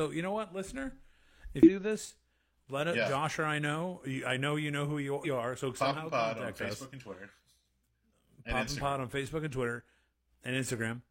you know what, listener, if do this, let it, yeah. Josh or I know. I know you know who you. are. So Pop somehow pod contact on us. Facebook and Twitter. And Pop Instagram. and Pod on Facebook and Twitter, and Instagram.